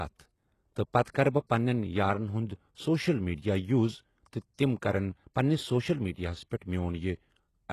کَتھ تہٕ کَرٕ بہٕ پَننٮ۪ن یارَن ہُنٛد سوشَل میٖڈیا یوٗز تِم کٔر تِم کَرن تِم کَرن نہٕ پننس سوشَل میٖڈیاہَس پٮ۪ٹھ میون یہِ